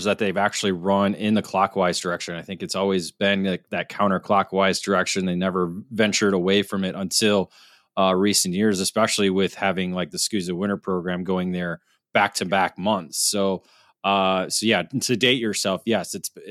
that they've actually run in the clockwise direction. I think it's always been like that counterclockwise direction. They never ventured away from it until uh, recent years, especially with having like the SKUSA Winter program going there back to back months. So, uh, so yeah, to date yourself, yes, it's it's